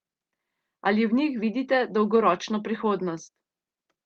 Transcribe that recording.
Ali v njih vidite dolgoročno prihodnost?